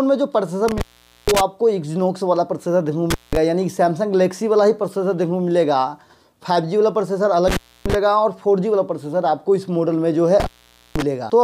में जो प्रोसेसर आपको एक्जिनोक्स वाला प्रोसेसर देखने को मिल यानी कि सैमसंग गलेक्सी वाला ही प्रोसेसर देखने को मिलेगा 5G वाला प्रोसेसर अलग मिलेगा और 4G वाला प्रोसेसर आपको इस मॉडल में जो है मिलेगा तो